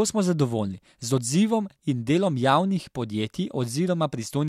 smo zadovoljni z odzivom in delom javnih podjetij oziroma pristojnih